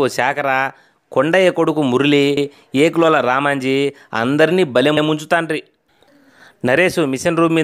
శాఖర కొండయ్య కొడుకు మురళి ఏకులోల రామాంజీ అందరినీ బలే ముంచుతాండ్రి నరేసు మిషన్ రూమ్ మీద